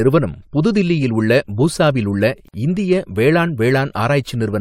நிறுவனம் புது தில்லியில் உள்ள பூசாவில் உள்ளஇந்திய வேளாண் வேளாண் ஆராய்ச்சி நிறுவன